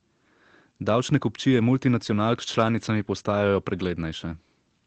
Davčne kupčije multinacionalk s članicami postajajo preglednejše.